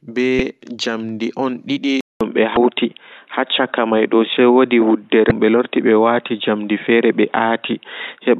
ɓe jamdi on didi dum ɓe hauti haa caka maido wodi jamdi didi dum ɓe hauti ha caka maido se wodi wuddere dum ɓelorti ɓewati jamdi ɓe hauti